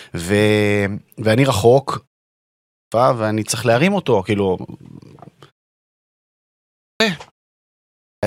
ו... ואני רחוק, בחיפה, ואני צריך להרים אותו, כאילו... היה